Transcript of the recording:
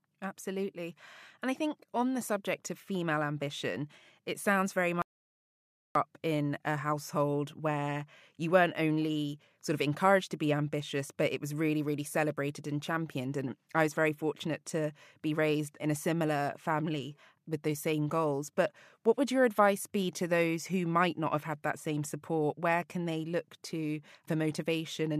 Absolutely. And I think on the subject of female ambition, it sounds very much up in a household where you weren't only sort of encouraged to be ambitious, but it was really, really celebrated and championed. And I was very fortunate to be raised in a similar family with those same goals. But what would your advice be to those who might not have had that same support? Where can they look to for motivation and